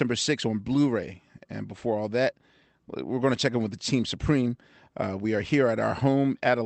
6th on Blu ray. And before all that, we're going to check in with the Team Supreme. Uh, we are here at our home at